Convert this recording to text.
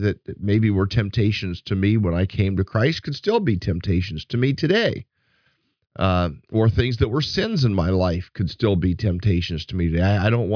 that maybe were temptations to me when I came to Christ could still be temptations to me today uh, or things that were sins in my life could still be temptations to me today. I, I don't